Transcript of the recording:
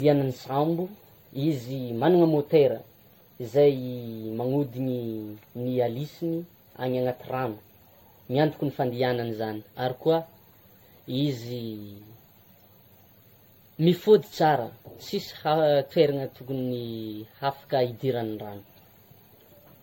handihanan'ny sambo, izy manana moteura izay magnodina ny aliceny any anaty rano miantoka ny fandihanany zany, ary koa izy mifody tsara, tsisy toerana tokony hafaka hidiran'ny rano